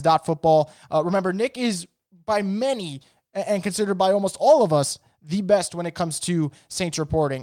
dot football. Uh, remember, Nick is by many and considered by almost all of us the best when it comes to Saints reporting.